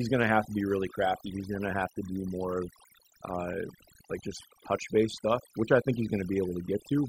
gonna have to be really crafty. He's gonna have to do more of uh like just touch base stuff, which I think he's gonna be able to get to,